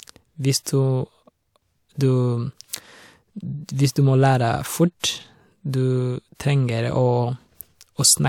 hvis du du d Hvis du må lære fort, du trenger å å